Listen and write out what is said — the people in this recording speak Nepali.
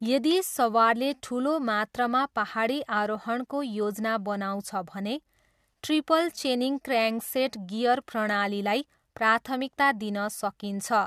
यदि सवारले ठुलो मात्रामा पाहाडी आरोहणको योजना बनाउँछ भने, ट्रिपल चेनिङ क्र्याङ्कसेट गियर प्रणालीलाई प्राथमिकता दिन सकिन्छ।